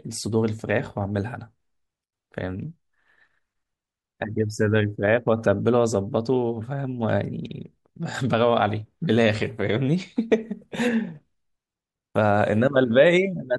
الصدور الفراخ واعملها انا فاهم اجيب صدر الفراخ واتبله واظبطه فاهم يعني بروق عليه بالاخر فاهمني فانما الباقي انا